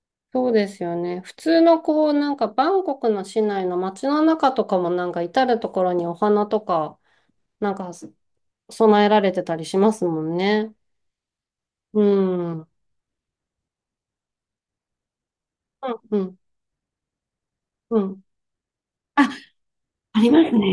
そうですよね。普通のこう、なんかバンコクの市内の街の中とかもなんか至るところにお花とか、なんか供えられてたりしますもんね。うん。うん、うん、うん。あ、あります